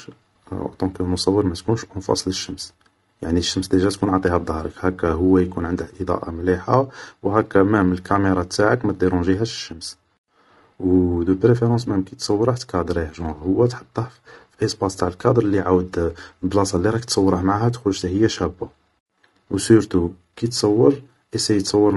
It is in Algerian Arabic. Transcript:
اوطون كمصور ما تكونش اونفاص للشمس, يعني الشمس ديجا تكون عطيها بضهرك, هاكا هو يكون عنده الاضائة مليحة و هاكا مام الكاميرة تاعك مديرونجيهاش الشمس, و دو بريفيرونس مام كي تصوره تكادريه, جونغ هو تحطه في اسباس تاع الكادر لي عاود بلاصة اللي راك تصوره معاها تخرج حتى هي شابة, و سورتو كي تصور ايسايي تصور